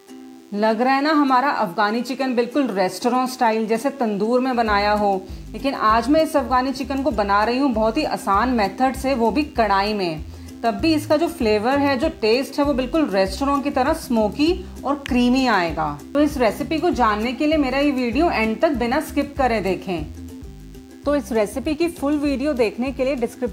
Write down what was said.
लग रहा है ना हमारा अफ़गानी चिकन बिल्कुल रेस्टोरेंट स्टाइल जैसे तंदूर में बनाया हो लेकिन आज मैं इस अफ़गानी चिकन को बना रही हूँ बहुत ही आसान मेथड से वो भी कढ़ाई में तब भी इसका जो फ्लेवर है जो टेस्ट है वो बिल्कुल रेस्टोरेंट की तरह स्मोकी और क्रीमी आएगा तो इस रेसिपी को जानने के लिए मेरा ये वीडियो एंड तक बिना स्किप करें देखें तो इस रेसिपी की फुल वीडियो देखने के लिए डिस्क्रिप्शन